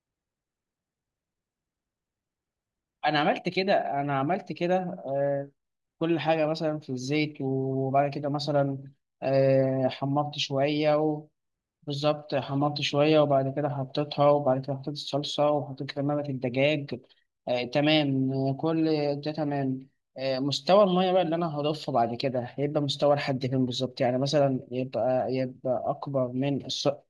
انا عملت كده انا عملت كده آه، كل حاجه مثلا في الزيت وبعد كده مثلا آه، حمرت شويه و- بالظبط حمرت شويه وبعد كده حطيتها وبعد كده حطيت الصلصه وحطيت كمامه الدجاج آه، تمام آه، كل ده تمام آه، مستوى الميه بقى اللي انا هضيفه بعد كده هيبقى مستوى لحد فين بالظبط يعني مثلا يبقى يبقى اكبر من الس-